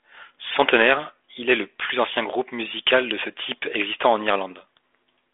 Centenaire, il est le plus ancien groupe musical de ce type existant en Irlande.